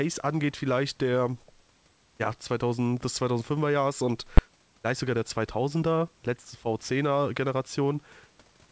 Pace angeht, vielleicht der ja, 2000, des 2005er Jahres und vielleicht sogar der 2000er, letzte V10er Generation.